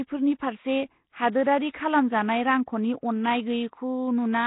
लागिरिफोरनि फारसे हादोरारि खालामजानाय रांख'नि अननाय गैयैखौ नुना